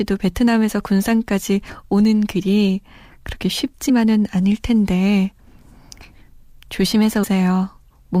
씨도 베트남에서 군산까지 오는 길이 그렇게 쉽지만은 아닐 텐데 조심해서 오세요. 몸